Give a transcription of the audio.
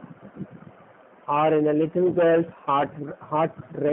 Or in a little girl's heartwrenching